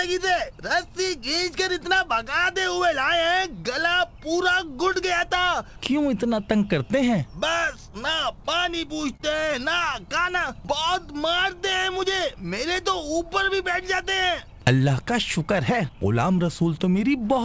जिंदगी से रस्सी खींच कर इतना भगाते हुए लाए हैं गला पूरा गुट गया था क्यों इतना तंग करते हैं बस ना पानी पूछते हैं ना खाना बहुत मारते हैं मुझे मेरे तो ऊपर भी बैठ जाते हैं अल्लाह का शुक्र है गुलाम रसूल तो मेरी बहुत